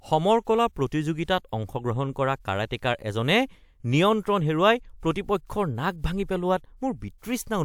সমৰ কলা প্ৰতিযোগিতাত অংশগ্ৰহণ কৰা কাৰাটেকাৰ এজনে নিয়ন্ত্ৰণ হেৰুৱাই প্ৰতিপক্ষৰ নাক ভাঙি পেলোৱাত মোৰ বিতৃষ্ণা